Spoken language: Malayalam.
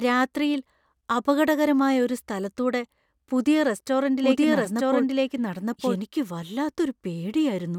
രാത്രിയിൽ അപകടകരമായ ഒരു സ്ഥലത്തൂടെ പുതിയ റെസ്റ്റോറൻ്റിലേക്ക് നടന്നപ്പോൾ എനിക്ക് വല്ലാത്തൊരു പേടിയാരുന്നു.